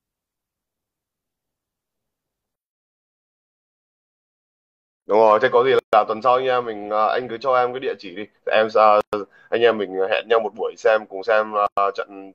đúng rồi thế có gì là tuần sau nha mình à, anh cứ cho em cái địa chỉ đi em à, anh em mình hẹn nhau một buổi xem cùng xem à, trận